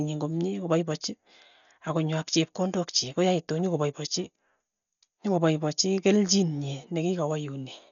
nyi komie, kopaipachi, ako nyo ak chepkondok chiik, ko yaitu nyokopaipachi, nyokopaipachi kelchin nyi nekikawa yun ee,